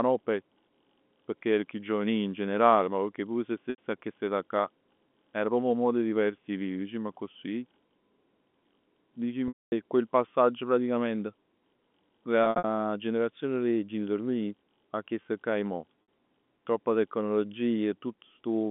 no pecchè ero chiù giovane ij in generale, ma pur pecchè si ci stev a chest'età ccà. Pecchè era proprio 'o modo diverso 'e vivere dicimm accussì. Dicimm che quel passaggio praticament, 'a generazione d' 'e genitor meje 'a chiest ccà 'e mo. Troppa tecnologia, tutt stu